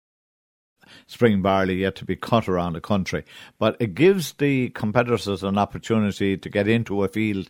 little bit of spring barley yet to be cut around the country, but it gives the competitors an opportunity to get into a field